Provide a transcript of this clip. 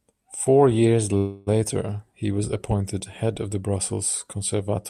Four years later, he was appointed head of the Brussels Conservatoire.